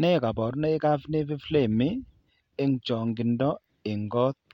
Nee kabarunoikab Nevi flammei, eng' chang'indo eng' kot.